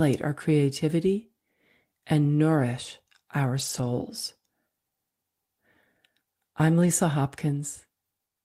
our creativity, and nourish our souls. I'm Lisa Hopkins.